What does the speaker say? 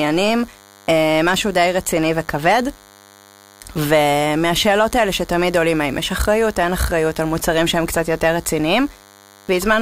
עניינים, אה, משהו די רציני וכבד. ומהשאלות האלה שתמיד עולים, האם יש אחריות, אין אחריות על מוצרים שהם קצת יותר רציניים. והזמנו